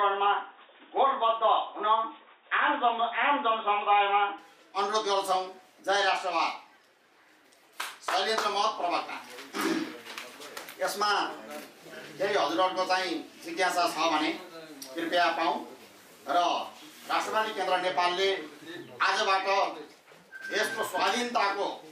आन्दोलनमा गोलबद्ध हुन आम जन आम जनसमुदायमा अनुरोध गर्छौँ जय राष्ट्रवाद शैलेन्द्र मत प्रवक्ता यसमा केही हजुरहरूको चाहिँ जिज्ञासा छ भने कृपया पाउँ र राष्ट्रवादी केन्द्र नेपालले आजबाट यस्तो स्वाधीनताको